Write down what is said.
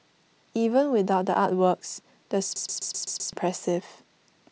even without the artworks the space impressive